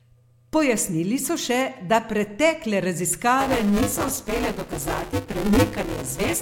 Pojasnili so še, da pretekle raziskave niso uspele dokazati premikanja zvezd,